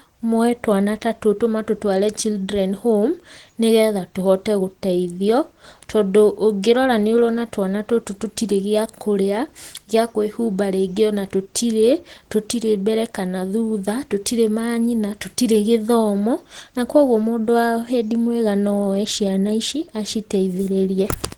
moe twana ta tũtũ matũtware children home, nĩgetha tũhote gũteithio, tondũ ũngĩrora nĩ ũrona twana tũtũ tũtirĩ gĩa kũrĩa, gĩa kwĩhumba rĩngĩ ona tũtirĩ, tũtirĩ mbere kana thutha, tũtirĩ manyina, tũtirĩ gĩthomo, na kogwo mũndũ wa wendi mwega no oe ciana ici, aciteithĩrĩrie.